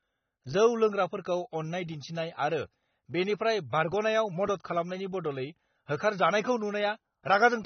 जौ लोंग्राफोरखौ अन्नाय दिन्थिनाय आरो बेनिफ्राय बारग'नायाव मदद खालामनायनि बदलै होखारजानायखौ नुनाया रागा